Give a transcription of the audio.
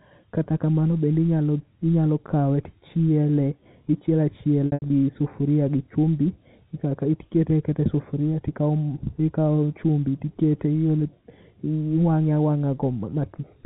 .Kata kamano bende inyalo kawe tichiele, ichiele achiela gi sufuria gi chumbi, ikawe akawa tikete aketa e sufuria tikawo chumbi tikete, iwang'e awang'a ma